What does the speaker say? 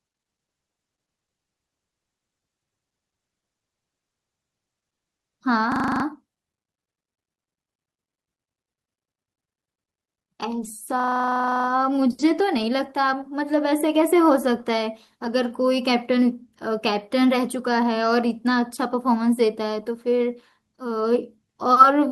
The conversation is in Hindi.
हाँ ऐसा मुझे तो नहीं लगता मतलब ऐसे कैसे हो सकता है अगर कोई कैप्टन कैप्टन रह चुका है और इतना अच्छा परफॉर्मेंस देता है तो फिर अ, और